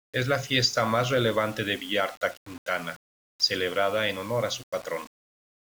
Es la fiesta más relevante de Villarta-Quintana, celebrada en honor a su patrón.